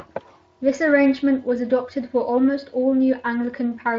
This arrangement was adopted for almost all new Anglican parish